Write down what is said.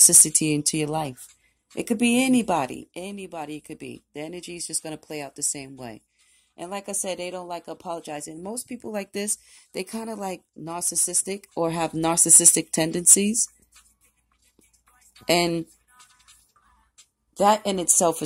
toxicity into your life. It could be anybody, anybody it could be. The energy is just going to play out the same way. And like I said, they don't like apologizing. Most people like this, they kind of like narcissistic or have narcissistic tendencies. And that in itself